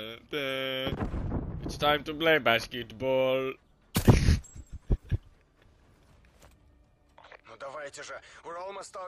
dun, dun. It's time to play basketball. we're almost out